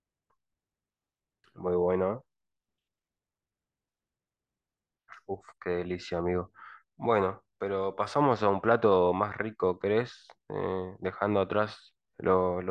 ¿eh? Muy bueno. Uf, qué delicia, amigo. Bueno, pero pasamos a un plato más rico, ¿crees? Eh, dejando atrás lo, lo